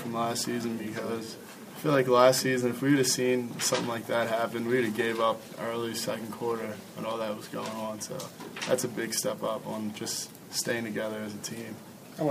from last season because I feel like last season, if we would have seen something like that happen, we would have gave up early second quarter and all that was going on. So that's a big step up on just staying together as a team. How well